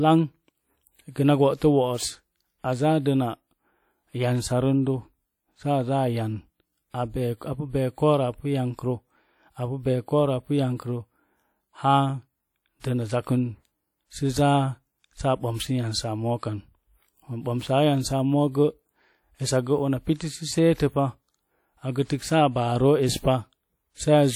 lang gəna bòtə wo'os azaa dəna yansarəndə saa zaa ayan apu beek koupro apu beek koupro apu yankrə haa dəna zakn sə zaa sə a ɓamsən yansan mona ɓamsaa yansaa mookgə esakgə una piti sə seetə pa a gətək saa baaro espa a